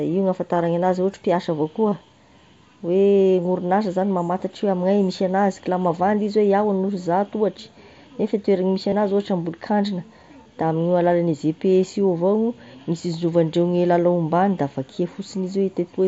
io gny ahafantarany enazy ohatry mpiasa evao koa a, hoe gn'orinasa zagny mamatatry oe amignay misy anazy, ka la mavandy izy oe iaho Anosizato ohatry nefa e toerany misy anazy ohatry Ambolokandrina, de amin'ny alalan'gne GPS io avao gn'isinzovandreo gne lala ombany da vakia fotsigny izy oe tetoa